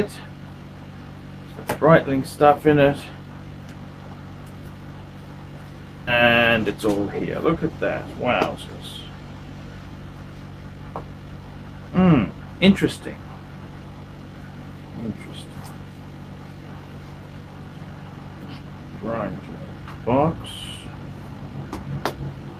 Breitling stuff in it. And it's all here. Look at that. Wow. Hmm, interesting. Interesting. Right. Box.